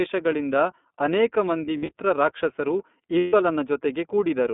ವೇಷಗಳಿಂದ ಅನೇಕ ಮಂದಿ ಮಿತ್ರ ರಾಕ್ಷಸರು ಇಲ್ವಲನ ಜೊತೆಗೆ ಕೂಡಿದರು